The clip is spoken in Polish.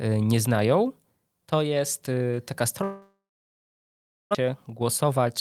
nie znają, to jest taka strona, możecie głosować